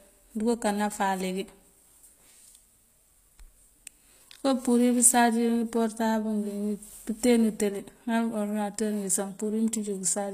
duko ká náfá leengi. wokoo purir kasarëgir portable ngí, pënten utele, ŋal ngëë orëdinatër mëmpurir mëënţíj uwël këësarësir